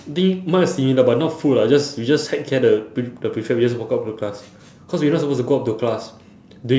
I think mine is silly lah but not food lah we just we just heck care the pre~ the prefect we just walk up to the class cause we are not supposed to go up to the class during